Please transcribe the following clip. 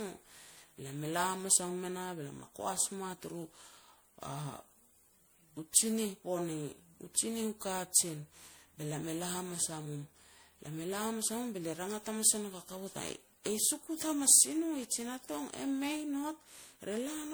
Be lam e la hamas a mum e nah be lam me koas moa turu u tsinih pone, u tsinih u kajen. Be lam e la hamas mun, be lam e la hamas a mum be lia rangat hamas e nouk a kaua tagoan, "E sukut hamas si no i Jina Tong", "Emei not, re la